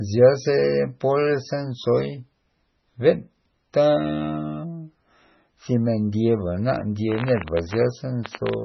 zyaze poley za nzoy benta zi men ndyeba na ndye nedba zya za nzo